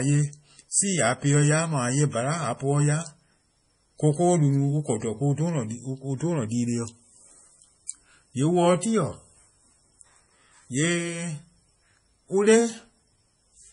'ye 'si-eh :a po-eh 'de yai', :mor :a 'ye :bhala' :a po-or 'de yai', :kaa 'koko' 'du-a no on 'ble :dha an dhe an-a'a: dii-dih+ dih. :yee' on se 'o :sie-dih:, :yee' on 'da